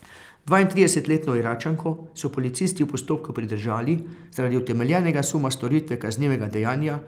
Dvaintridesetletno Iračanko so policisti v postopku pridržali zaradi utemeljenega suma storitve kaznivega dejanja